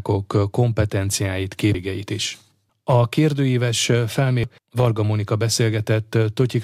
diákok kompetenciáit, képességeit is. A kérdőíves felmérésről Varga Mónika beszélgetett Totyik